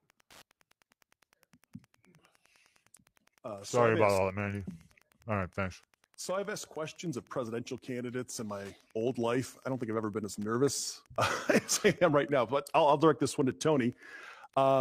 Uh, Sorry about asked, all that, Mandy. All right, thanks. So I've asked questions of presidential candidates in my old life. I don't think I've ever been as nervous as I am right now, but I'll, I'll direct this one to Tony.